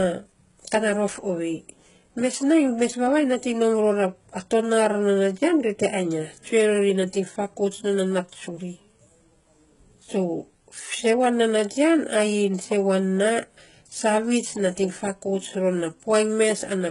ka na rof ovei. Mes nainy mes vavainy nating nom ror a tonaar nan na jian ri te ainy ya, tsue ror ri nating fakaut non a nat tsuri sewan ana jian ayei sewan na saviits nating fakouts non a puainy mes ana